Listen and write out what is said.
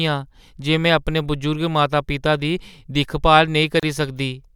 आं जे मैं अपने बजुर्ग माता-पिता दी दिक्ख-भाल नेईं करी सकदी।